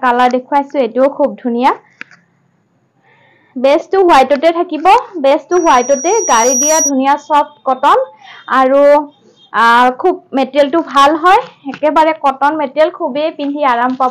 colour দেখুৱাইছোঁ এইটোও খুব ধুনীয়া বেচটো হোৱাইটতে থাকিব বেচটো হোৱাইটতে গাড়ী দিয়া ধুনীয়া চফ্ট কটন আৰু খুব মেটেৰিয়েলটো ভাল হয় একেবাৰে কটন মেটেৰিয়েল খুবেই পিন্ধি আৰাম পাব